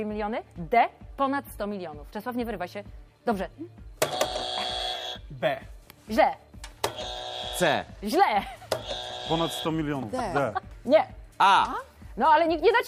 miliony, D ponad 100 milionów. Czesław, nie wyrywaj się. Dobrze. B. Źle. C. Źle. Ponad 100 milionów. D. D. Nie. A. No ale nikt nie